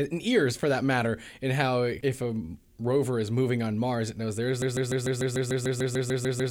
and ears for that matter, and how if a rover is moving on Mars, it knows there's